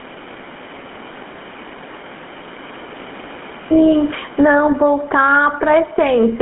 Sim, não voltar para a essência.